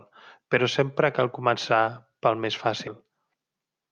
però sempre cal començar pel més fàcil.